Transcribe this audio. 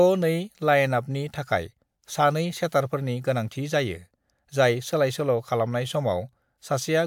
6-2 लाइनआपनि थाखाय सानै सेटारफोरनि गोनांथि जायो, जाय सोलायसोल' खालामनाय समाव सासेया